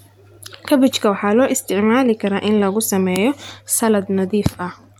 Kabbajiga waxaa loo isticmaali karaa in lagu sameeyo saladh nadiif ah.